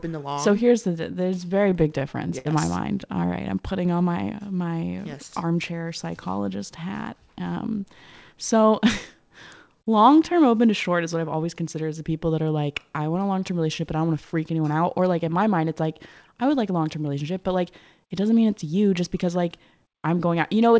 open to long so here's the there's very big difference yes. in my mind all right i'm putting on my my yes. armchair psychologist hat um so long term open to short is what i've always considered as the people that are like i want a long term relationship but i don't want to freak anyone out or like in my mind it's like i would like a long term relationship but like it doesn't mean it's you just because like i'm going out you know